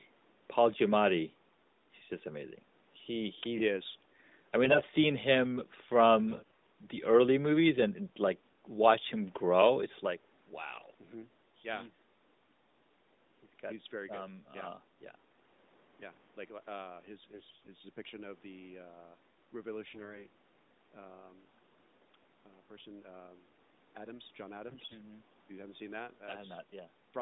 Paul Giamatti, he's just amazing. He he's he is. I mean, I've seen him from the early movies and, and like watch him grow. It's like wow. Mm-hmm. Yeah. He's he's got he's very some, good. Uh, yeah. Uh, yeah. Yeah. Like uh his his his depiction of the uh revolutionary um uh person um Adams, John Adams. Mm-hmm. If you haven't seen that, that's not, yeah.